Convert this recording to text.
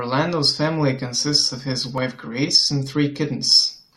Orlando's family consist of his wife Grace, and three kittens: